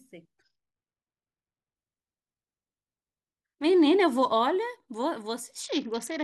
conhecer. Menina, eu vou, olha, vou, vou assistir. Gostei da